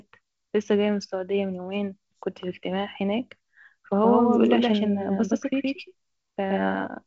لسه جاية من السعودية من يومين كنت في اجتماع هناك فهو بيقول لي عشان بثق فيكي فمستلمني